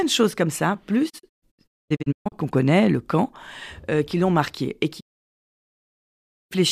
de choses comme ça, plus les événements qu'on connaît, le camp, euh, qui l'ont marqué et qui réfléchir